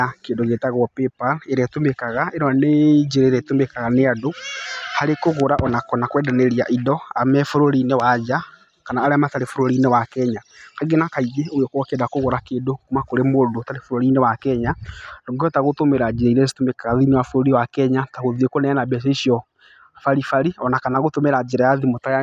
ya kĩndũ gĩtagwo PayPal, ĩrĩa ĩtũmĩkaga, ĩno nĩ njĩra ĩrĩa ĩtũmĩkaga nĩ andũ harĩ kũgũra ona kana kwendanĩria indo me bũrũri-inĩ wa nja, kana arĩa matarĩ bũrũri-inĩ wa Kenya. Kaingĩ na kaingĩ ũngĩkorwo ũkĩenda kũgũra kĩndũ kuma kũrĩ mũndũ ũtarĩ bũrũri-inĩ wa Kenya, ndũngĩhota gũtũmĩra njĩra irĩa itũmĩkaga thĩiniĩ wa bũrũri-inĩ wa Kenya ta gũthiĩ kũneana mbeca icio baribari, ona kana gũtũmĩra njĩra ya thimũ ta ya